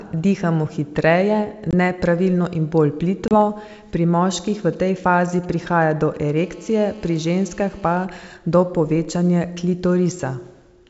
dihamo hitreje, nepravilno in bolj plitvo, pri moških v tej fazi prihaja do erekcije, pri ženskah pa do povečanja klitorisa.